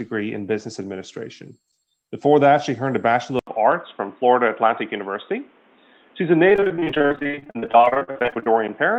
degree in business administration. Before that, she earned a Bachelor of Arts from Florida Atlantic University She's a native of New Jersey and the daughter of Ecuadorian parents